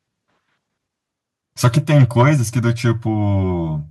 Só que tem coisas que do tipo.